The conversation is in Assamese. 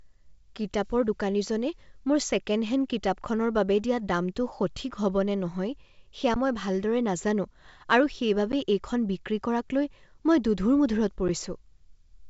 কিতাপৰ দোকানীজনে মোৰ ছেকেণ্ড হেণ্ড কিতাপখনৰ বাবে দিয়া দামটো সঠিক হ'বনে নহয় সেয়া মই ভালদৰে নাজানো আৰু সেইবাবে এইখন বিক্ৰী কৰাকলৈ মই দোধোৰ মোধোৰত পৰিছোঁ।